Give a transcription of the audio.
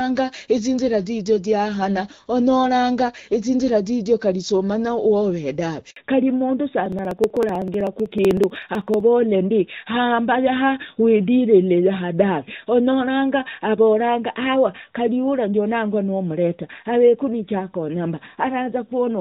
izinzera zizio zihana, onyoranga izinzera zizio kari sumanya oveye. Kari si umundu anyaraku kukurangira kinda akovolende amba yaha widilele yaha dave. onyoranga avora awa kari hurangwa nanga numureta aveku nichakonya mba arazaza